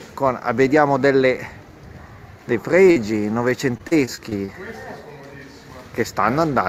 con ah, vediamo delle, dei fregi novecenteschi che stanno andando